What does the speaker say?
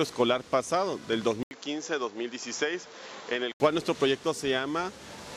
escolar pasado, del 2015-2016, en el cual nuestro proyecto se llama